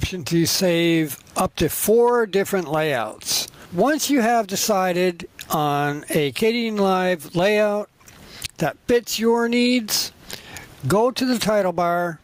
to save up to four different layouts. Once you have decided on a Kdenlive layout that fits your needs, go to the title bar